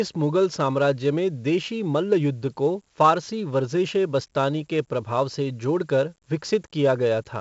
इस मुग़ल साम्राज्य में देशी मल्ल युद्ध को फ़ारसी वरज़ेश ए बस्तानी के प्रभाव से जोड़कर विकसित किया गया था।